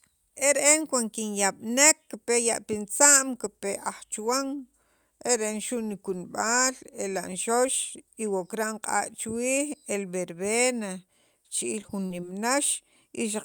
e re'en cuando kinyab'nek kipe ya' pintza'm kipe aj chuwan e re'en xu' nikunb'al el anxox y wa kira'n q'a' chuwiij el berbera richi'iil jun nimnax y xaq